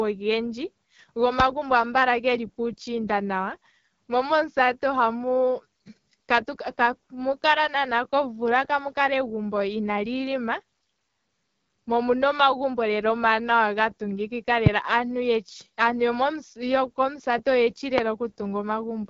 ogendji, go omagumbo ambala geli puutshinda nawa, momomusati omu, ka- ka- kamu kala omvula kamu kala egumbo inali lima, mo omuna omagumbo lela omawanawa ga tungikika lela aantu yetshi, aantu yokomusati oyetshi okutunga omagumbo